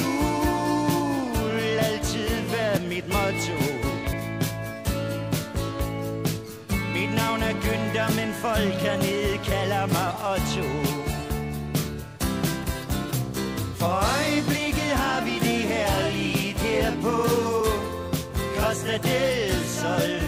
cool altid været mit motto Mit navn er Günther, men folk hernede kalder mig Otto For øjeblikket har vi det her straderet